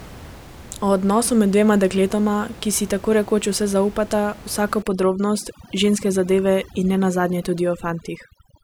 O odnosu med dvema dekletoma, ki si tako rekoč vse zaupata, vsako podrobnost, ženske zadeve in ne nazadnje tudi o fantih ...